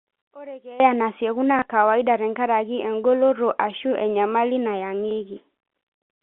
Ore keyaa nasieku naa kawaida tenkaraki engoloto ashu enyamali nayangieki.